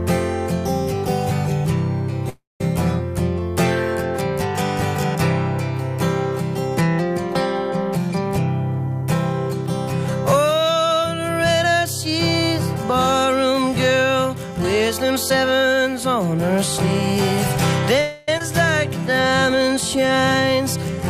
Oh, Loretta, she's a barroom girl. Wears them sevens on her sleeve. Dancing shines.